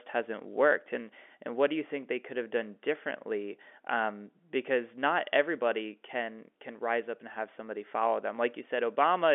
hasn't worked and and what do you think they could have done differently um, because not everybody can can rise up and have somebody follow them like you said obama